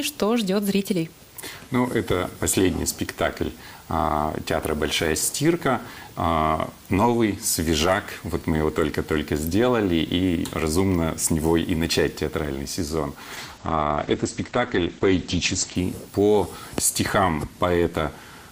что ждет ждет зрителей? Ну, это последний спектакль а, театра «Большая стирка». А, новый, свежак. Вот мы его только-только сделали, и разумно с него и начать театральный сезон. А, это спектакль поэтический по стихам